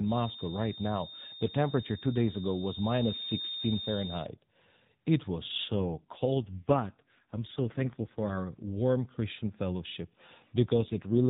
Moscow right now, the temperature two days ago was minus 16 Fahrenheit. It was so cold, but I'm so thankful for our warm Christian fellowship because it really